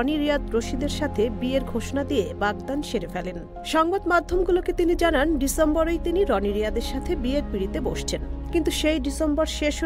রনি রিয়াদ রশিদের সাথে বিয়ের ঘোষণা দিয়ে বাগদান সেরে ফেলেন সংবাদ মাধ্যমগুলোকে তিনি জানান ডিসেম্বরেই তিনি রনি রিয়াদের সাথে বিয়ের পিড়িতে বসছেন কিন্তু সেই ডিসেম্বর শেষ